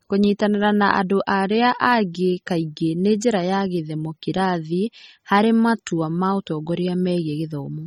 Kũnyitanĩra na andũ arĩa angĩ kaingĩ na njĩra ya gĩthemokirathĩ harĩ matua ma ũtongoria megiĩ gĩthomo.